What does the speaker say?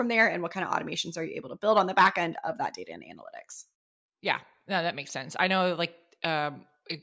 there and what kind of automations are you able to build on the back end of that data and analytics yeah no, that makes sense i know like um,